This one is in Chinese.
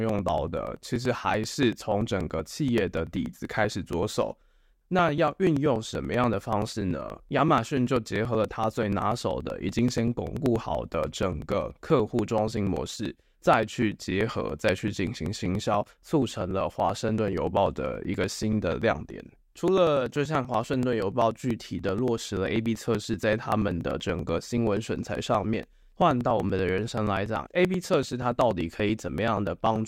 用到的，其实还是从整个企业的底子开始着手。那要运用什么样的方式呢？亚马逊就结合了它最拿手的，已经先巩固好的整个客户中心模式，再去结合，再去进行行销，促成了《华盛顿邮报》的一个新的亮点。除了就像华盛顿邮报具体的落实了 A/B 测试在他们的整个新闻选材上面，换到我们的人生来讲，A/B 测试它到底可以怎么样的帮